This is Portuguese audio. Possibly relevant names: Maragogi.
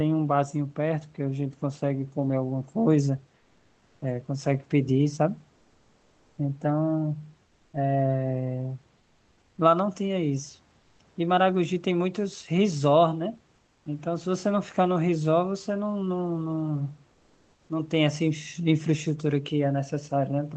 tem um barzinho perto que a gente consegue comer alguma coisa, é, consegue pedir, sabe? Então, é, Lá não tinha isso. E Maragogi tem muitos resort, né? Então, se você não ficar no resort, você não, não, não, não tem essa infra- infraestrutura que é necessária, né, para